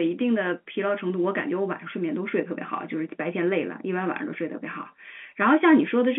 一定的疲劳程度，我感觉我晚上睡眠都睡得特别好，就是白天累了，一般晚上都睡得特别好。然后像你说的这